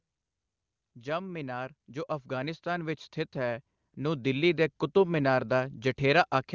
ਜਮ ਮੀਨਾਰ ਜੋ ਅਫ਼ਗਾਨਿਸਤਾਨ ਵਿੱਚ ਸਥਿਤ ਹੈ ਨੂੰ ਦਿੱਲੀ ਦੇ ਕੁਤਬ ਮੀਨਾਰ ਦਾ ਜਠੇਰਾ ਆਖਿਆ